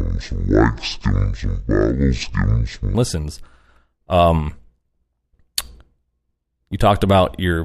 them some likes, give them some follows, give them some listens. Um, you talked about your